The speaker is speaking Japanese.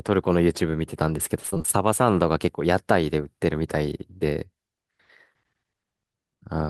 トルコの YouTube 見てたんですけど、そのサバサンドが結構屋台で売ってるみたいで、